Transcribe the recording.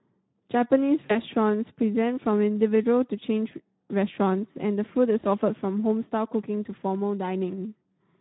Japanese restaurants present from individual to chain restaurants and the food is offered from home style cooking to formal dining